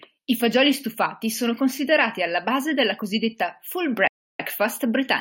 I fagioli stufati sono considerati alla base della cosiddetta "full breakfast"